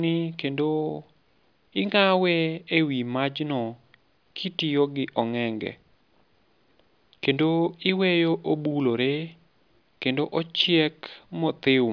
kendo ing'awe ewi majno kitiyo gi ong'enge. Kendo iweyo obulore kendo ochiek ma othiw